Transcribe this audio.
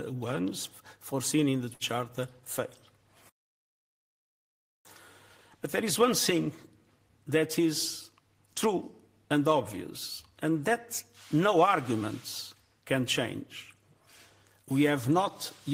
ones foreseen in the Charter fail. But there is one thing that is true and obvious, and that no arguments can change. We have not